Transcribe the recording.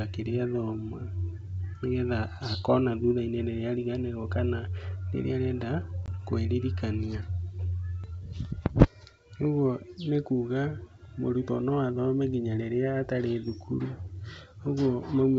kĩrĩa athoma, nĩgetha akona thutha-inĩ rĩrĩa arĩganĩrwo, kana rĩrĩa arenda kwĩrĩrĩkania. Ũguo nĩ kuuga mũrutwo no athome ngina rĩrĩa atarĩ thukuru, ũguo maũmĩrĩra